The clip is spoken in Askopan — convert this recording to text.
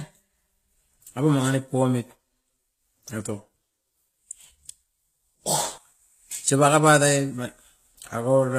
apum mangi nip pomit. Eva top sipaka pai tan akorora,